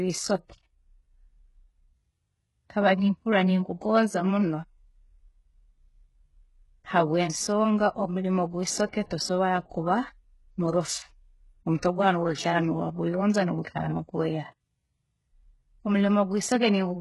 eisoke, nkaba nimpuurra niingugonza muno habwensonga omurimo gwisoke tosobola kuba murofu, omutwe gwaawe nigwiikara noguyonja nigwiikara nigweera, omurimo gwisoke